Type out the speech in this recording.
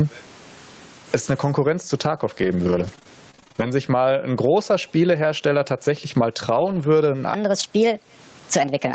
es eine Konkurrenz zu Tarkov geben würde. Wenn sich mal ein großer Spielehersteller tatsächlich mal trauen würde, ein anderes Spiel zu entwickeln, anstatt